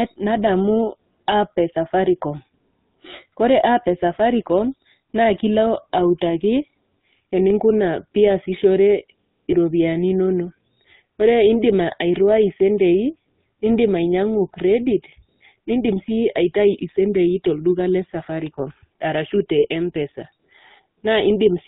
nadamu app e Safaricom. Kore app e Safaricom, na ekilo autaki ninkuna piasishore iropiyiani inono. Ore idim airriwai isentei, idim ainyang'u credit, nidim si aitai isentei tolduka le Safaricom, arashu te M-PESA. Na idim